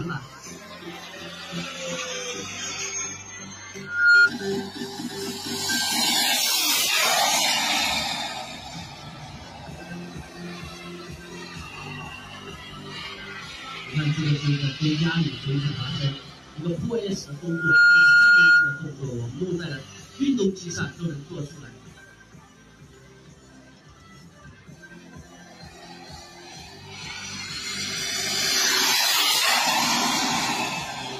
满。这个是一个跟压力同时发生一个破 S 的动作，就是战斗型的动作，我们落在了运动机上都能做出来。